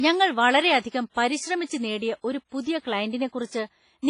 ഞങ്ങൾ വളരെയധികം പരിശ്രമിച്ച് നേടിയ ഒരു പുതിയ ക്ലയന്‍റിനെക്കുറിച്ച്